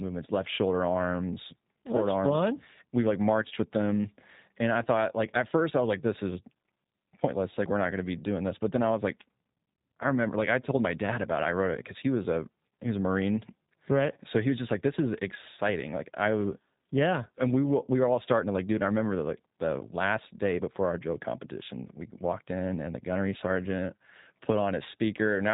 movements left shoulder arms port That's arms fun. we like marched with them and I thought, like, at first I was like, this is pointless. Like, we're not going to be doing this. But then I was like, I remember, like, I told my dad about it. I wrote it because he was a he was a Marine, right? So he was just like, this is exciting. Like, I yeah. And we were, we were all starting to like, dude. I remember the like the last day before our drill competition, we walked in and the gunnery sergeant put on his speaker. Now